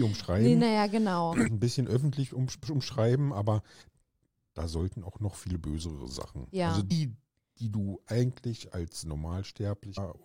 umschreiben. Nee, naja, genau. Ein bisschen öffentlich um, umschreiben, aber da sollten auch noch viel bösere Sachen. Ja. Also die, die du eigentlich als Normalsterblicher